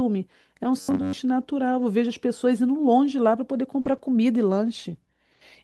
É um sanduíche natural. Eu vejo as pessoas indo longe lá para poder comprar comida e lanche.